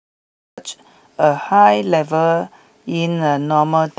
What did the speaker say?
such a high level in a normal